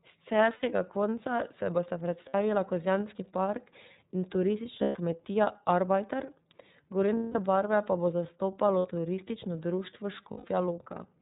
S celjskega konca se bosta predstavila Kozjanski park in turistična kmetija Arbajter, gorenjske barve pa bo zastopalo turistično društvo Škofja Loka.